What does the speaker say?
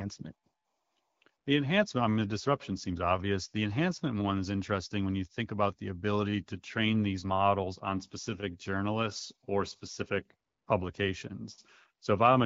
The enhancement, I mean, the disruption seems obvious. The enhancement one is interesting when you think about the ability to train these models on specific journalists or specific publications. So if I'm a